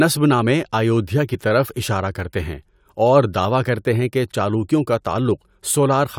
نسب نامے ایودھیا کی طرف اشارہ کرتے ہیں اور دعوی کرتے ہیں کہ چالوکیوں کا تعلق سولار